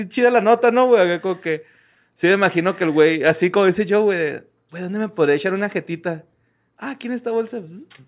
chida la nota, ¿no, güey? Como que. Sí, me imagino que el güey, así como dice yo, güey, güey, ¿dónde me podría echar una jetita? Ah, ¿quién esta bolsa? Pues,